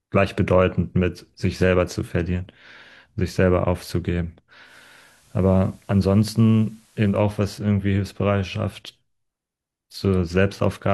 gleichbedeutend mit sich selber zu verlieren, sich selber aufzugeben. Aber ansonsten eben auch, was irgendwie Hilfsbereitschaft zur Selbstaufgabe